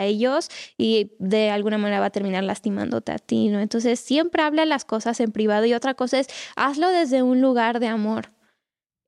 ellos y de alguna manera va a terminar lastimándote a ti, ¿no? Entonces siempre habla las cosas en privado y otra cosa es hazlo desde un lugar de amor.